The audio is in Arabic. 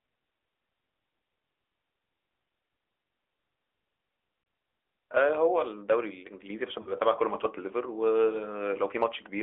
آه هو الدوري الإنجليزي عشان بتابع كل ماتشات الليفر ولو في ماتش كبير